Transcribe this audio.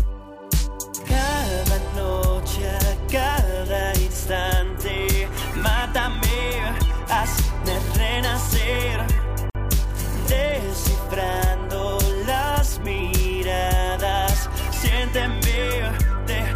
Cada noche, cada instante, mata mátame, hazme renacer.